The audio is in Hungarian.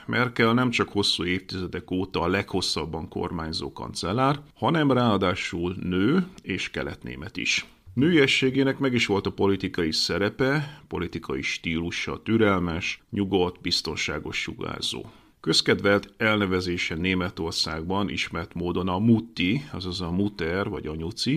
Merkel nem csak hosszú évtizedek óta a leghosszabban kormányzó kancellár, hanem ráadásul nő és keletnémet is. Nőiességének meg is volt a politikai szerepe, politikai stílusa türelmes, nyugodt, biztonságos sugárzó. Közkedvelt elnevezése Németországban ismert módon a mutti, azaz a muter vagy a nyuci,